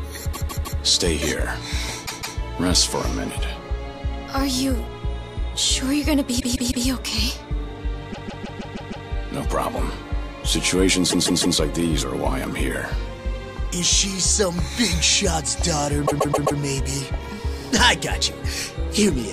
Stay here. Rest for a minute. Are you sure you're gonna be okay? No problem. Situations like these are why I'm here. Is she some big shot's daughter, maybe? I got you. Hear me